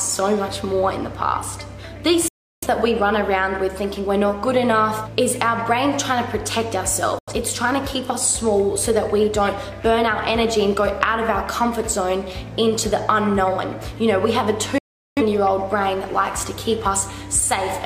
so much more in the past. These that we run around with thinking we're not good enough is our brain trying to protect ourselves. It's trying to keep us small so that we don't burn our energy and go out of our comfort zone into the unknown. You know, we have a two year old brain that likes to keep us safe and